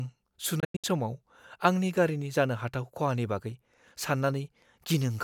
सुनायनि समाव आंनि गारिनि जानो हाथाव खहानि बागै सान्नानै गिनो